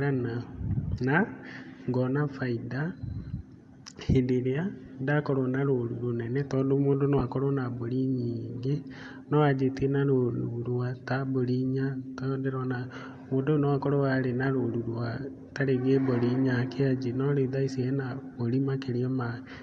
na ngona bainda hĩndĩ ĩrĩa ndakorwo na rũru rũnene, tondũ mũndũ no akorwo na mbũri nyingĩ, no ambĩtie na rũru rwa mburi ta inya, tondũ ndĩrona mũndũ ũyũ no okorwo arĩ na rũru rwa ta rĩngĩ mbũri inya akĩanjia, no rĩu ena mbũri makĩria ma